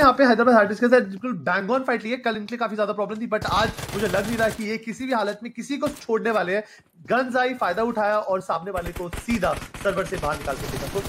यहाँ पे हैदराबाद के साथ बिल्कुल बैंग ऑन फाइट कल इनके काफी ज्यादा प्रॉब्लम थी बट आज मुझे लग नहीं रहा कि ये किसी भी हालत में किसी को छोड़ने वाले हैं गन्स आई फायदा उठाया और सामने वाले को सीधा सर्वर से बाहर निकाल के देखा तो